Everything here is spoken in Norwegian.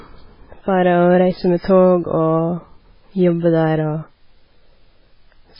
Bare å reise med tog og jobbe der og